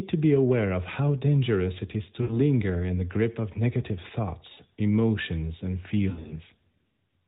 to be aware of how dangerous it is to linger in the grip of negative thoughts, emotions, and feelings.